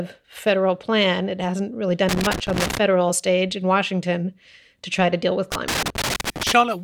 federal plan. It hasn't really done much on the federal stage in Washington to try to deal with climate. Charlotte,